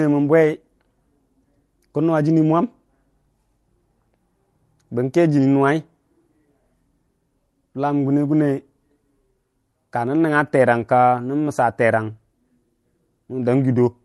mən bwei kən nuwa jini wmam bən ke jənni nuwa fʊlla mən gunne gunneyʊ ka nən nəngga terang ka nən məssa terang dang gido